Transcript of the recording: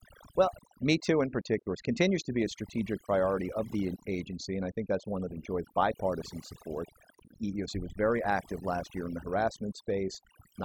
Well, Me Too in particular continues to be a strategic priority of the agency, and I think that's one that enjoys bipartisan support. The EEOC was very active last year in the harassment space